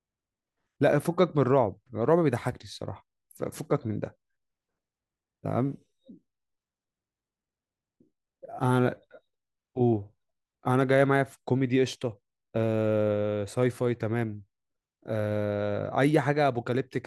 لا فكك من الرعب الرعب بيضحكني الصراحه ف- فكك من ده تمام انا اوه انا جاي معايا في كوميدي قشطه آه... ساي فاي تمام آه، اي حاجه ابوكاليبتيك